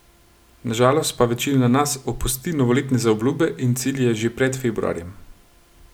Na žalost pa večina nas opusti novoletne zaobljube in cilje že pred februarjem.